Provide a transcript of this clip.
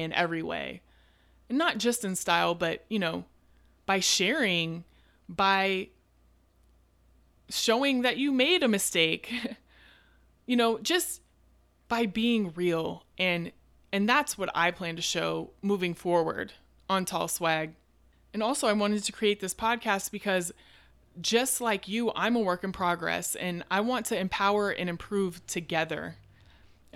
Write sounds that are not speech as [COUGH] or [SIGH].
in every way. And not just in style, but, you know, by sharing, by showing that you made a mistake. [LAUGHS] you know, just by being real and and that's what I plan to show moving forward on Tall Swag. And also I wanted to create this podcast because just like you, I'm a work in progress and I want to empower and improve together.